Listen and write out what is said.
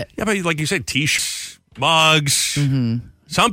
it." Yeah, but like you said, t-shirts, mugs, mm-hmm. something.